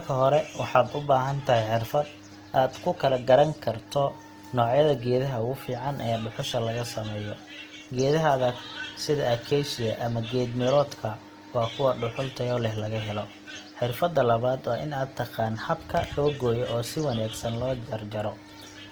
hore, waxaad u baahan tahay xirfad aad ku kala garan karto noocyada geedaha ugu fiican ee dhuxusha laga sameeyo. Geedaha adag sida acacia ama geed miroodka waa kuwa dhuxul tayo leh laga helo. Xirfadda labaad waa in aad taqaan habka loo gooyo oo si wanaagsan loo jarjaro